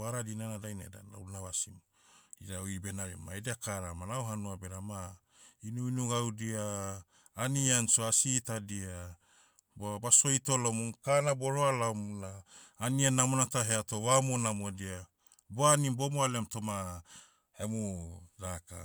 vara dinana dainai da lau navasim. Idia oi benarim ma edia kara ma nao hanua beda ma. Inuinu gaudia, anian so asi itadia. Bo- basio hitolomu, kana boroa laomu la, anian namona ta heato vamu namodia. Boh anim bomoalem toma, emu, daka,